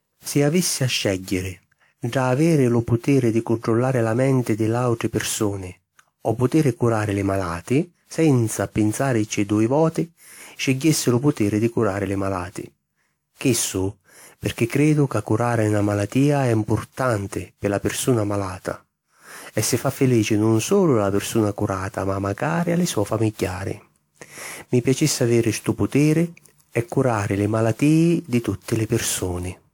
Si avissi a scègghiri ntra aviri lu putiri di cuntrullari la menti di l’àutri pirsuni o putiri curari li malatî, senza pinsàrici dui voti, scigghissi lu putiri di curari li malatî. Chissu pirchì cridu ca curari na malatìa è mpurtanti pi la pirsuna malata e si fa filici nun sulu a la pirsuna curata ma macari a li so famigghiari. Mi piacissi aviri stu putiri e curari li malatìi di tutti li pirsuni.